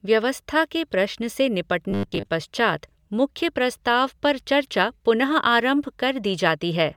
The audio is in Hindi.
व्यवस्था के प्रश्न से निपटने के पश्चात् मुख्य प्रस्ताव पर चर्चा पुनःआरंभ कर दी जाती है।